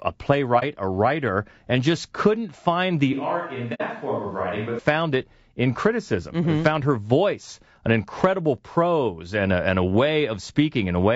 playwright, a writer, and just couldn't find the art in that form of writing, but found it in criticism. Mm-hmm. Found her voice an incredible prose and a, and a way of speaking and a way